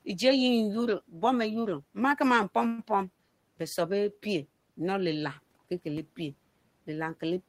eche yea bom beyuoro mmakima mpom pom besorr beh pie not cielam ki kie le pie lilam ki li